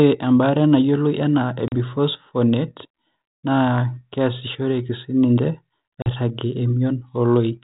embaare nayioloi anaa ebisphosphonates naa keasishoreki siininche airagie emion ooloik.